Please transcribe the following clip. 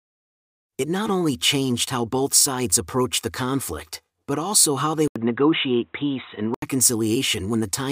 It not only changed how both sides approached the conflict, but also how they would negotiate peace and reconciliation when the time